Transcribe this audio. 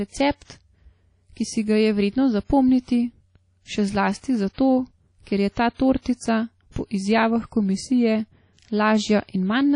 Recept, ki si ga je vredno zapomniti, še zlasti zato, ker je ta tortica, po izjavah komisije, lažja in manj